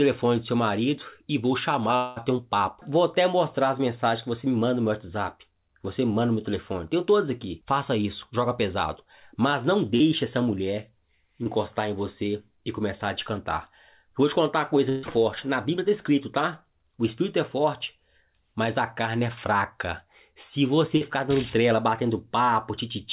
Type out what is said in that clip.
telefone do seu marido e vou chamá-lo bater um papo. Vou até mostrar as mensagens que você me manda no meu WhatsApp. Você manda meu telefone. Tenho todos aqui. Faça isso. Joga pesado. Mas não deixe essa mulher encostar em você e começar a te cantar. Vou te contar uma coisa muito forte. Na Bíblia está escrito, tá? O espírito é forte, mas a carne é fraca. Se você ficar dando trela, batendo papo, tititi,